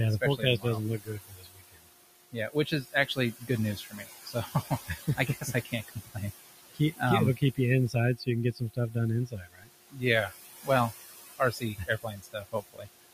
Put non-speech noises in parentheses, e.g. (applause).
yeah the forecast tomorrow. doesn't look good for this weekend yeah, which is actually good news for me. So (laughs) I guess I can't complain. Keep, um, it'll keep you inside so you can get some stuff done inside, right? Yeah. Well, RC airplane stuff, hopefully.